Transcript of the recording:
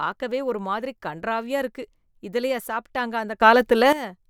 பார்க்கவே ஒரு மாதிரி கண்றாவியா இருக்கு. இதுலயா சாப்பிட்டாங்க, அந்த காலத்துல.